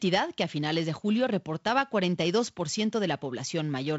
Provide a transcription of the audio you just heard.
entidad que a finales de julio reportaba 42% de la población mayor